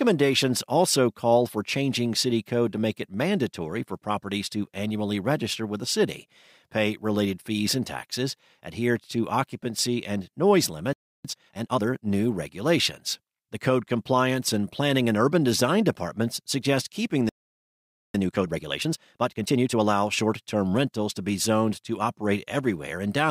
recommendations also call for changing city code to make it mandatory for properties to annually register with the city, pay related fees and taxes, adhere to occupancy and noise limits, and other new regulations. The Code Compliance and Planning and Urban Design departments suggest keeping the new code regulations, but continue to allow short term rentals to be zoned to operate everywhere in